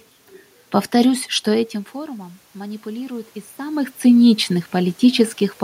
Повторюсь, что этим форумом манипулируют из самых циничных политических